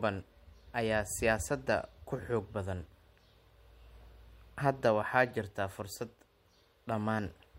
ayaa siyaasadda ku xoog badnaa. Hadda waxaa jirta fursad dhammaan.